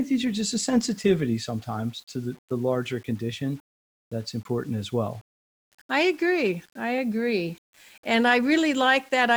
these are just a sensitivity sometimes to the, the larger condition that's important as well. I agree. I agree. And I really like that